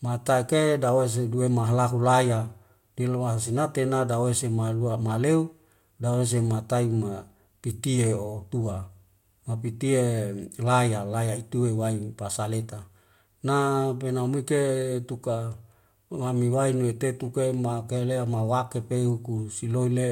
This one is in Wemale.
matake dawese duen mahalahu laya. diluar sena tena dawe se maloa maleo dawese matai ma pitie oktua mapitie laya laya itue wain pasaleta na penamike tuka mami wain newe te tuka ma kaelea mawake peu kuru siloi le